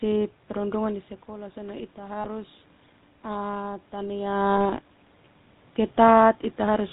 sona perundungan di sekolah ita harus tanea ketat ita harus